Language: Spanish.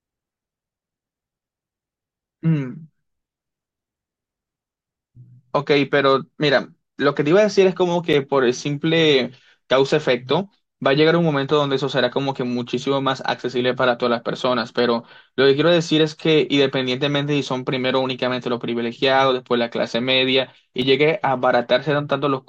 Mm. Ok, pero mira, lo que te iba a decir es como que por el simple causa-efecto, va a llegar un momento donde eso será como que muchísimo más accesible para todas las personas, pero lo que quiero decir es que independientemente si son primero únicamente los privilegiados, después la clase media, y llegue a abaratarse tan- tanto los